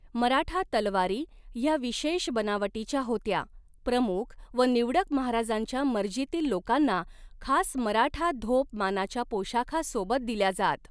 मराठा तलवारी हया विशेष बनावटीच्या होत्या प्रमुख व निवडक महाराजांच्या मर्जीतील लोकांना खास मराठा धोप मानाच्या पोशाखा सोबत दिल्या जात.